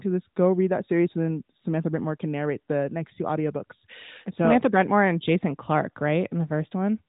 to this, go read that series and then Samantha Brentmoor can narrate the next two audiobooks. It's so, Samantha Brentmoor and Jason Clark, right? In the first one?